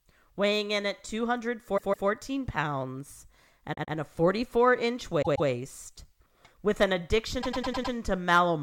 weighing in at 214 pounds and a 44 inch waist with an addiction to Mallomars.